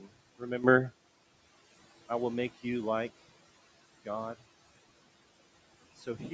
Remember, I will make you like God. So here